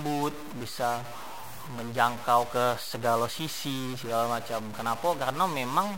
lembut, bisa menjangkau ke segalo sisi segalo macam, kenapo, karno memang